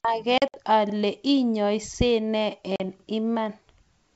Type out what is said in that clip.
manget ale inyose nee eng iman